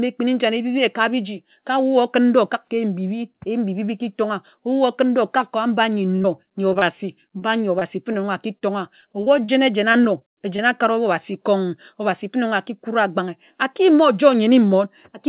ekpini nchane ebib ye ka biji ka weh okún ndó okak eyim mbibi eyim mbibi eki ton̄ wah. ebu okún ndō okāk ka mba n̄yi nno n̄yi obhasi mba n̄yi obhasi erong fene aki ton̄a weh ojen ejen ano ejen akad ōbo obhasi kóm obhasi fene erong aki kura akpanghe aki yima ojoe nyene